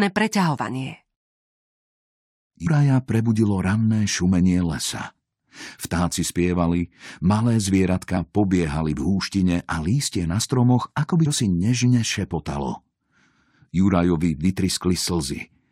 preťahovanie Juraja prebudilo ranné šumenie lesa. Vtáci spievali, malé zvieratká pobiehali v húštine a lístie na stromoch akoby čosi nežne šepotalo. Jurajovi vytriskli slzy.